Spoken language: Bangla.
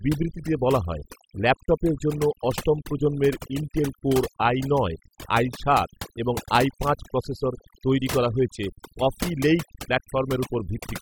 বিবৃতিতে বলা হয়, ল্যাপটপের জন্য অষ্টম প্রজন্মের ইনটেল কোর আই নয়, আই সাত এবং আই পাঁচ প্রসেসর তৈরি করা হয়েছে ‘কফি লেইক’ প্লাটফর্মের ওপর ভিত্তি